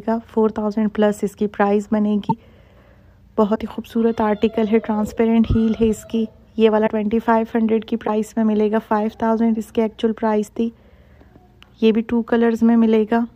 मिलेगा 4,000 प्लस इसकी प्राइस बनेगी बहुत ही खूबसूरत आर्टिकल है ट्रांसपेरेंट हील है इसकी ये वाला ट्वेंटी फाइव हंड्रेड की प्राइस में मिलेगा फाइव थाउजेंड इसकी एक्चुअल प्राइस थी ये भी टू कलर्स में मिलेगा